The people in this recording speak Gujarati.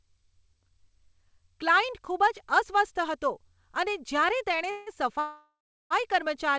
ક્લાયન્ટ ખૂબ જ અસ્વસ્થ હતો અને જ્યારે તેણે સફાઈ કર્મચારીઓ